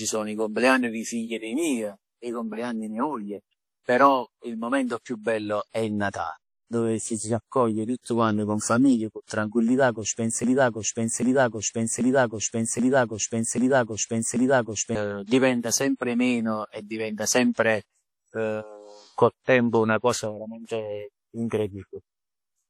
sono i compleanni dè figl dei meje, di mia moglie, però il momento più bello è il Natale, dove ci si raccoglie tutt quant in famiglia cu tranquillità, cu spensieratezza diventa sempre meno e diventa sempre con il tempo una cosa veramente incredibile,